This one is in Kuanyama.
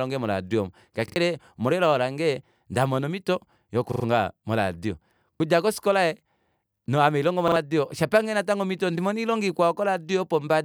valonge moradio kakele omolwo elao lange ndamona omito yokulonga moradio okudja kofikola ame hailongo moradio oshapange natango omito ndimone oilonga ikwao ndilonge moradio yopombada